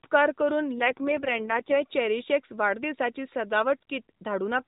उपकार करून लॅक्मे ब्रँडाचें चेरीशएक्स वाडदिसाची सजावट किट धाडूं नाका.